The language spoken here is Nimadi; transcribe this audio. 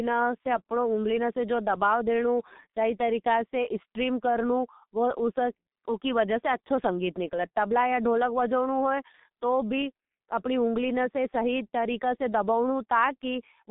से जो अपनी उंगली से दबाव देने का सही तरीका से स्ट्रीम करनू उसकी वजह से अच्छा संगीत निकले। तबला या ढोलक बजाना होऊ अपनी उँगलियाँ को सही तरीके से दबौने